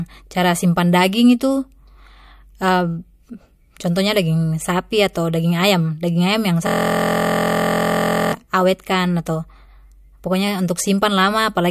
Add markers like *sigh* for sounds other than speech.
cara simpan daging itu *hesitation* contohnya daging sapi ato daging ayam daging ayam yang sa awetkan ato pokoknya untuk simpan lama apalagi